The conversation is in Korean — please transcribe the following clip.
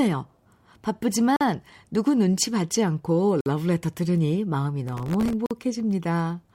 바쁘지만 누구 눈치 받지 않고 러브레터 들으니 마음이 너무 행복해집니다.